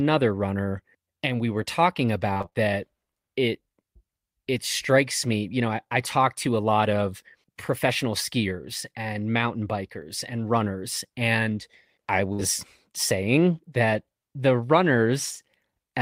another runner, and we were talking about that it it strikes me, you know, I, I talk to a lot of professional skiers and mountain bikers and runners, and I was saying that the runners